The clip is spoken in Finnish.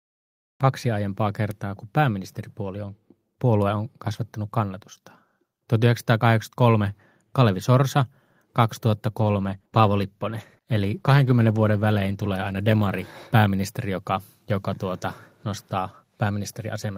kaksi aiempaa kertaa, kun pääministeripuolue on, puolue on kasvattanut kannatusta. 1983 Kalevi Sorsa, 2003 Paavo Lipponen. Eli 20 vuoden välein tulee aina demari pääministeri, joka, joka tuota, nostaa pääministeriasemasta